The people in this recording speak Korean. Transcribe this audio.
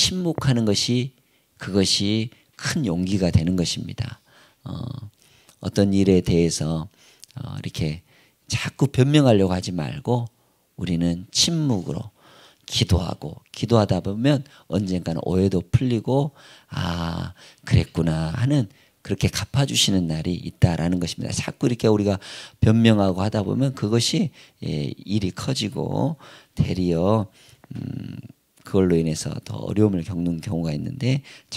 침묵하는 것이 그것이 큰 용기가 되는 것입니다. 어, 떤 일에 대해서 어, 이렇게 자꾸 변명하려고 하지 말고 우리는 침묵으로 기도하고 기도하다 보면 언젠가는 오해도 풀리고 아 그랬구나 하는 그렇게 갚아주시는 날이 있다라는 것입니다. 자꾸 이렇게 우리가 변명하고 하다 보면 그것이 예, 일이 커지고 대리어 음, 그걸로 인해서 더 어려움을 겪는 경우가 있는데